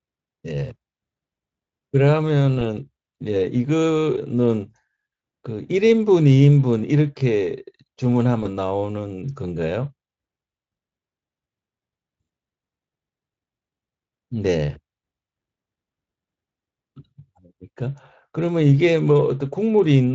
예. 그러면은 예, 이거는 그 1인분, 2인분 이렇게 주문하면 나오는 건가요? 네. 그러니까 그러면 이게 뭐 어떤 국물이 있는